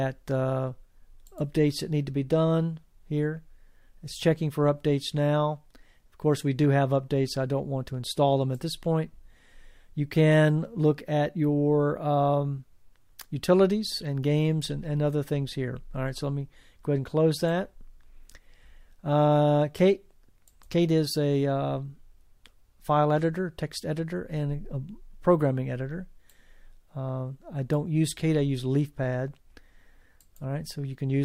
at uh, updates that need to be done here. It's checking for updates now. Of course, we do have updates. I don't want to install them at this point. You can look at your um, utilities and games and, and other things here. All right, so let me go ahead and close that. Uh, Kate, Kate is a uh, file editor, text editor, and a, programming editor. Uh, I don't use Kate, I use LeafPad. All right, so you can use